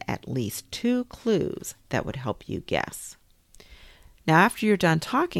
at least two clues that would help you guess. Now, after you're done talking